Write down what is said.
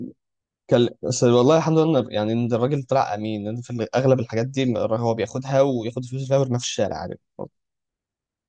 كان بس والله الحمد لله إن- يعني ان الراجل طلع امين لان في اغلب الحاجات دي هو بياخدها وياخد فلوس فيها ويرميها في الشارع عارف